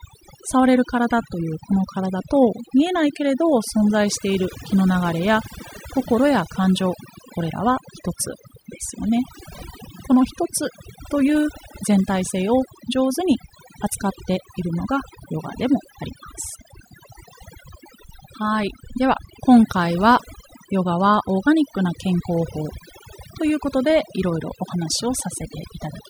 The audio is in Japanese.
触れる体というこの体と見えないけれど存在している気の流れや心や感情これらは一つですよね。この一つという全体性を上手に扱っているのがヨガでもあります。はい。では、今回はヨガはオーガニックな健康法ということでいろいろお話をさせていただき